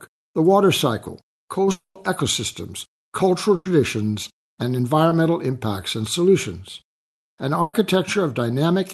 the water cycle, coastal ecosystems, cultural traditions, and environmental impacts and solutions. An architecture of dynamic